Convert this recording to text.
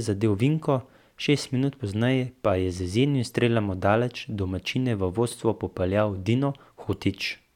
je zadel Vinko, šest minut pozneje pa je z izjemnim strelom od daleč domačine v vodstvo popeljal Dino Hotić.